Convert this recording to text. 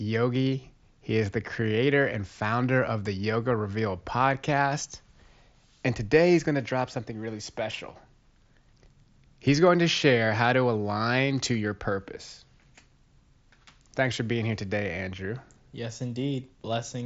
yogi. He is the creator and founder of the Yoga Revealed podcast. And today he's going to drop something really special. He's going to share how to align to your purpose. Thanks for being here today, Andrew. Yes, indeed. Blessings,